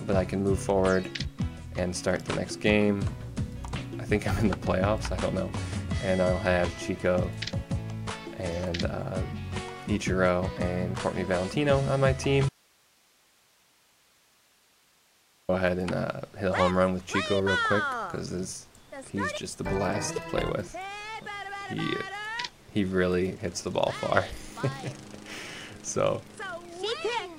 but I can move forward and start the next game. I think I'm in the playoffs. I don't know, and I'll have Chico and. Uh, Ichiro and Courtney Valentino on my team. ahead and uh, hit a home run with Chico real quick because he's just a blast to play with. He, he really hits the ball far. so